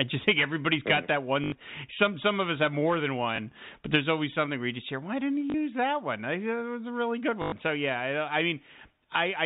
just think everybody's got that one. Some some of us have more than one, but there's always something where you just hear, "Why didn't he use that one?" That was a really good one. So yeah, I, I mean, I, I